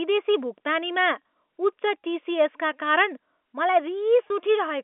विदेशी भुक्तानीमा उच्च टिसिएसका कारण मलाई रिस उठिरहेको